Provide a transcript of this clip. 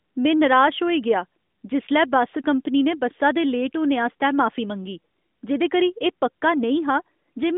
में निराश होई गेआ जिसलै बस्स कंपनी ने बस्सा दे लेट होने आस्तै माफी मंगी, जेह्दे करी एह् पक्का नेईं हा जे